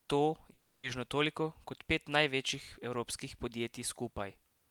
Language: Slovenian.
To približno toliko kot pet največjih evropskih podjetij skupaj.